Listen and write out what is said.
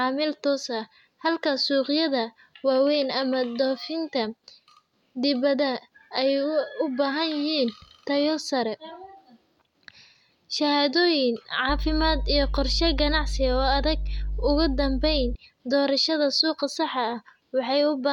macamil tosan halka suqyaada wawen ama dofinta, shahadoyin cafimaad iyo qorsha ganacsi oo adag ugu danben waxee u